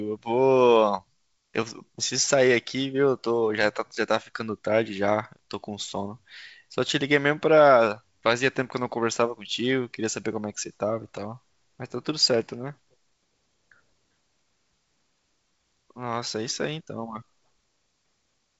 Eu Vou. Eu preciso sair aqui, viu? Eu tô, já tá, já tá ficando tarde já, tô com sono. Só te liguei mesmo pra. Fazia tempo que eu não conversava contigo, queria saber como é que você tava e tal. Mas tá tudo certo, né? Nossa, é isso aí então, mano.